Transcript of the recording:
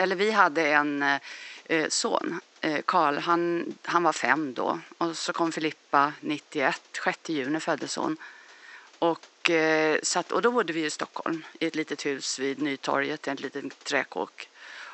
eller vi hade en eh, son. Eh, Karl, eh, han, han var fem då. Och så kom Filippa 91, 6 juni föddes hon. Och, eh, satt, och då bodde vi i Stockholm, i ett litet hus vid Nytorget, en liten träkåk.